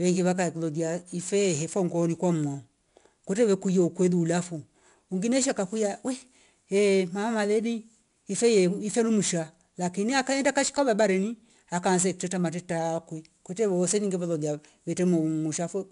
yengi vaka kulolia ife hefo ngoni kwa mo, kute vekuye ukweli ulafo unginsha kakuya wee he mama lebi ifeye iferumusha lakini akaenda akashika babareni akanze chocha amritakwe kucho vowoseni ngivi loliavo yete muumu shafo